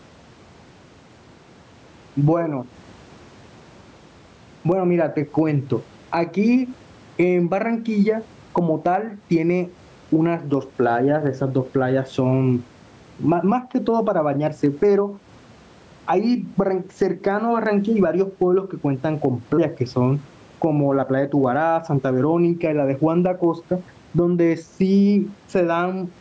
Bueno, Bueno, mira, te cuento. Aquí en Barranquilla, como tal, tiene unas dos playas. Esas dos playas son ma- más, que todo para bañarse, pero ahí Barran- cercano a Barranquilla hay varios pueblos que cuentan con playas, que son como la playa de Tubará, Santa Verónica y la de Juan de Acosta, donde sí se dan